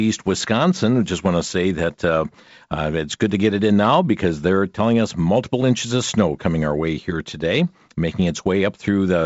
Wisconsin, just want to say that uh, uh, it's good to get it in now because they're telling us multiple inches of snow coming our way here today making its way up through the,